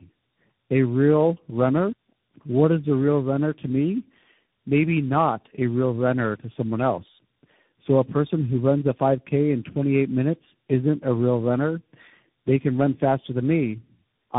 A real runner? What is a real runner to me? Maybe not a real runner to someone else. So, a person who runs a 5K in 28 minutes isn't a real runner. They can run faster than me.